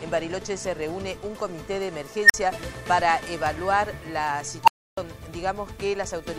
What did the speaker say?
En Bariloche se reúne un comité de emergencia para evaluar la situación. Digamos que las